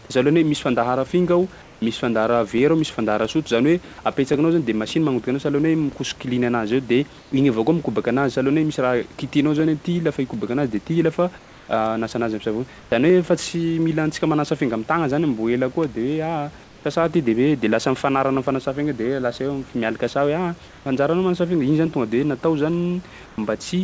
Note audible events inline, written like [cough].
de sahalan'ny hoe misy fandahara finga ao, misy fandahara vera ao, misy fandahara sotro, zany hoe apetsakinao zany de machine manodiky anazy sahalan'ny hoe mikosoky klin anazy eo de igny avao koa mikobaka anazy, sahalan'ny hoe misy raha kitihanao zany hoe ty lafa hikobaka anazy de ty lafa [hesitation] hanasa anazy am'savony. Zany hoe fa tsy mila antsika manasa finga am'tagna zany mbô ela koa de hoe aaa sasà ty de hoe de lasa mifanarana am'fanasà finga de hoe lasa eo mif- mialy kasà hoe aaa anjaranao manasa finga de iny zany tonga de hoe natao zany mba tsy